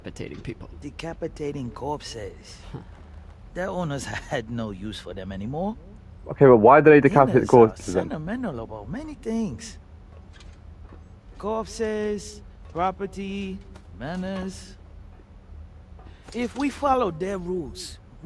decapitating people. Decapitating corpses. Their owners had no use for them anymore. Okay, but why do they decapitate the corpses? Are sentimental about many things. Corpses, property, manners. If we follow their rules,